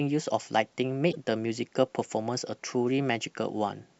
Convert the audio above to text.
use of lighting made the musical performance a truly magical one